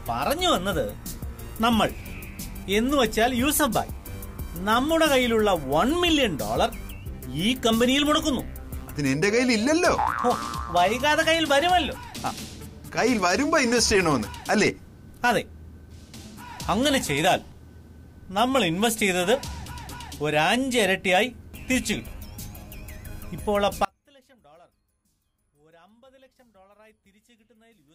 പറഞ്ഞു വന്നത് നമ്മൾ എന്ന് വെച്ചാൽ യൂസഫ് ബായ് നമ്മുടെ കയ്യിലുള്ള വൺ മില്യൺ ഡോളർ ഈ കമ്പനിയിൽ മുടക്കുന്നു അതിന് എന്റെ കയ്യിൽ ഇല്ലല്ലോ വൈകാതെ കയ്യിൽ വരുമല്ലോ കയ്യിൽ വരുമ്പോ ഇൻവെസ്റ്റ് ചെയ്യണമെന്ന് അല്ലേ അതെ അങ്ങനെ ചെയ്താൽ നമ്മൾ ഇൻവെസ്റ്റ് ചെയ്തത് ഒരു ഇരട്ടിയായി തിരിച്ചു കിട്ടും ഇപ്പോൾ ആ